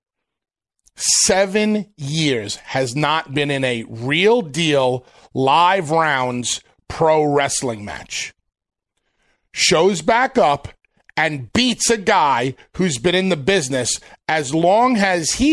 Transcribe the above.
Seven years has not been in a real deal, live rounds pro wrestling match. Shows back up and beats a guy who's been in the business as long as he